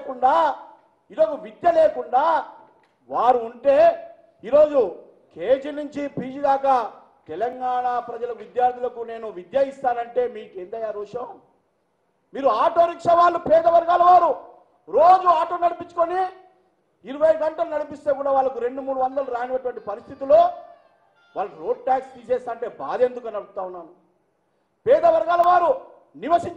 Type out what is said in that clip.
లేకుండా ఈరోజు విద్య లేకుండా వారు ఉంటే ఈరోజు కేజీ నుంచి పీజీ దాకా తెలంగాణ ప్రజల విద్యార్థులకు నేను విద్య ఇస్తానంటే మీకు ఏందయ్యా రోషం మీరు ఆటో రిక్షా వాళ్ళు పేద వర్గాల వారు రోజు ఆటో నడిపించుకొని ఇరవై గంటలు నడిపిస్తే కూడా వాళ్ళకు రెండు మూడు వందలు రానిటువంటి పరిస్థితుల్లో వాళ్ళు రోడ్ ట్యాక్స్ తీసేస్తే బాధ ఎందుకు నడుపుతా ఉన్నాను పేద వర్గాల వారు